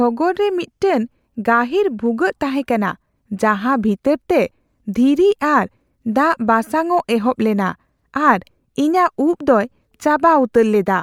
ᱜᱷᱚᱸᱜᱚᱨ ᱨᱮ ᱢᱤᱫᱴᱟᱝ ᱜᱟᱹᱦᱤᱨ ᱵᱷᱩᱜᱟᱹᱜ ᱛᱟᱦᱮᱸ ᱠᱟᱱᱟ ᱡᱟᱦᱟᱸ ᱵᱷᱤᱛᱟᱹᱨ ᱛᱮ ᱫᱷᱤᱨᱤ ᱟᱨ ᱫᱟᱜ ᱵᱟᱥᱟᱝᱼᱚᱜ ᱮᱦᱚᱵ ᱞᱮᱱᱟ ᱟᱨ ᱤᱧᱟᱹᱜ ᱩᱵ ᱫᱚᱭ ᱪᱟᱵᱟ ᱩᱛᱟᱹᱨ ᱞᱮᱫᱟ ᱾